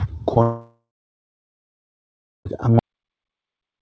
Konyor angwan